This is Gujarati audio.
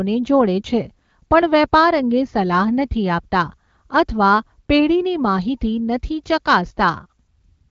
જોડે છે પણ વેપાર અંગે સલાહ નથી આપતા અથવા પેઢીની માહિતી નથી ચકાસતા.